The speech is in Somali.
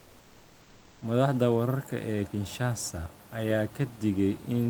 Madaxda wararka ee Kinshasa, ayaa ka digay in